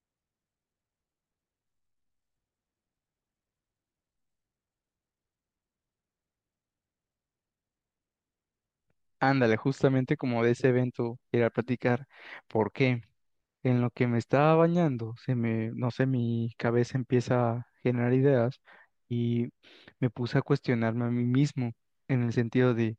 Ándale, justamente como de ese evento era platicar, porque en lo que me estaba bañando, se me, no sé, mi cabeza empieza a generar ideas y me puse a cuestionarme a mí mismo en el sentido de